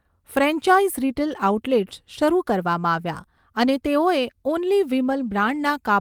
franchise retail outlets શરૂ કરવામાં આવ્યા અને તેઓએ ઓન્લી વિમલ બ્રાન્ડના